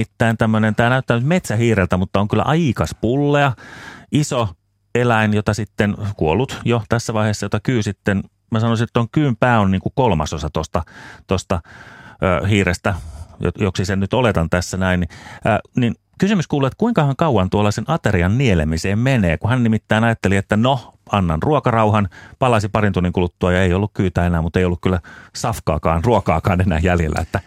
nimittäin tämmöinen, tämä näyttää nyt metsähiireltä, mutta on kyllä aikas pullea, iso eläin, jota sitten kuollut jo tässä vaiheessa, jota kyy sitten, mä sanoisin, että on kyyn pää on niin kuin kolmasosa tuosta tosta, hiirestä, joksi sen nyt oletan tässä näin, niin, ö, niin Kysymys kuuluu, että kuinkahan kauan tuollaisen aterian nielemiseen menee, kun hän nimittäin ajatteli, että no, annan ruokarauhan. Palasi parin tunnin kuluttua ja ei ollut kyytä enää, mutta ei ollut kyllä safkaakaan, ruokaakaan enää jäljellä. Että